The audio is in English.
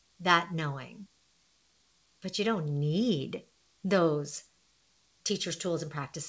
that knowing. But you don't need those teachers, tools, and